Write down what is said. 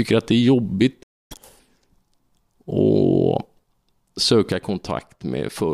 tycker att det är jobbigt och söka kontakt med